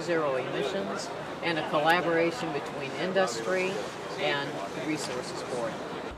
zero emissions and a collaboration between industry, and resources for it.